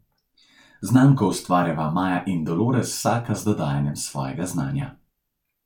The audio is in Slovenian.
Znamko ustvarjava Maja in Dolores, vsaka z dodajanjem svojega znanja.